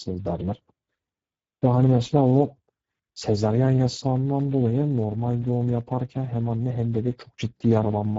derler. Ve hani mesela o Sezaryen yasağından dolayı normal doğum yaparken hem anne hem bebek çok ciddi yaralanmalar